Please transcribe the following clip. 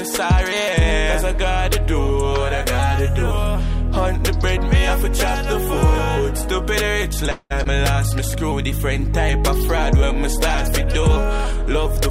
sorry. Cause I gotta do what I gotta do. Hunt the bread, me have to chop the food. Stupid rich like me lost me screw. Different type of fraud when me start fi do. Love to